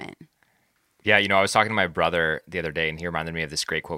Yeah, you know, I was talking to my brother the other day, and he reminded me of this great quote